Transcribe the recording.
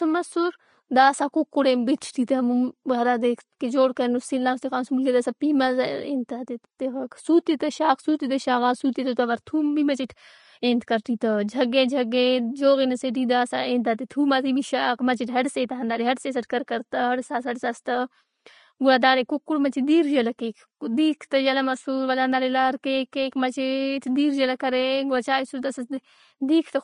مسُر۔ داسا ککڑ ئے bit E T تہ م-م- ہرادے کہ جوڑ کرینُس سِلّانُس تِخانُس دہنکہ داسا پیماز ے۔ انتات ئے تہ تِخک، سُوت ئے تہ شاغ، سُوت ئے تہ شاغاس سوت ئے تو اوار تُھوم بھی مچٹ انت کر ای ٹی تہ جگّہِ جگّہِ جوغن ئسے ٹی داسا انتات ئے تھومات ئے بھی شاغ۔ مچٹ ہڑسے تہ ہنداڑے ہڑسیسٹ کر کرتہ ہڑساس ہڑساس تہ گُڑاداڑے کُکڑ مچہ دِیر یلہ کیک۔ دیرک تہ یلہ مسر ولدا ہنداڑے لار کیک کیک مچٹ دیر یلہ کرے گُڑا چائسُس داسا دِیرک تہ